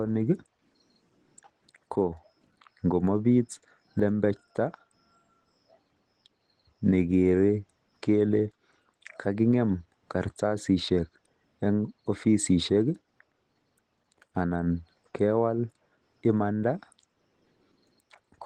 mbarenik kongomabit lembeita nekere kele kakingem kartasishek eng ofisishek anan kewal imanda